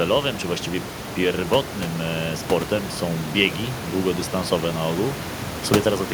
docelowym, czy właściwie pierwotnym e, sportem są biegi długodystansowe na ogół, to sobie teraz o tych